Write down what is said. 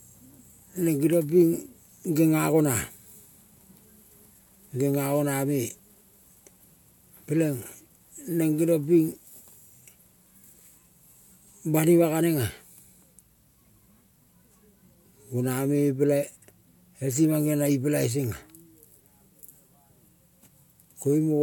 neng geniong ping genga gona-a, genga gona me peleng neng geniong ping banima kanenga gona mepela seng mangeong na ipela isenga. Koiung mo